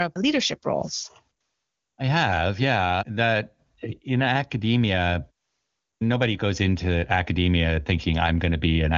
of leadership roles. I have, yeah. That in academia, nobody goes into academia thinking I'm going to be an